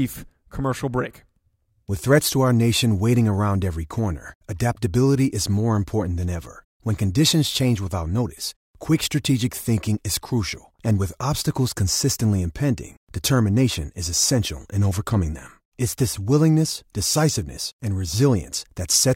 commercial break. With threats to our nation waiting around every corner, adaptability is more important than ever. When conditions change without notice, quick strategic thinking is crucial. And with obstacles consistently impending, determination is essential in overcoming them. It's this willingness, decisiveness, and resilience that sets